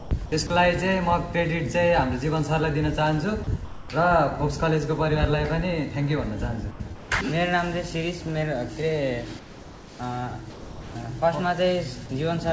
त्यसको लागि चाहिँ म क्रेडिट चाहिँ हाम्रो जीवन सरलाई दिन चाहन्छु र फोप्स कलेजको परिवारलाई पनि थ्याङ्क यू भन्न चाहन्छु मेरो नाम चाहिँ शिरिष मेरो के फर्स्टमा चाहिँ जीवन